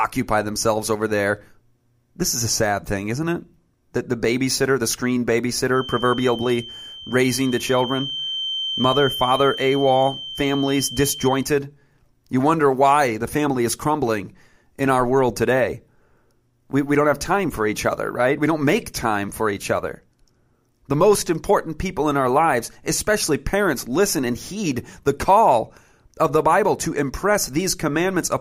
occupy themselves over there. This is a sad thing, isn't it? the, the babysitter, the screen babysitter, proverbially raising the children. Mother, father, AWOL, families disjointed. You wonder why the family is crumbling in our world today. We, we don't have time for each other, right? We don't make time for each other. The most important people in our lives, especially parents, listen and heed the call of the Bible to impress these commandments